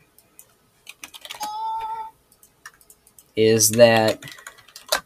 is that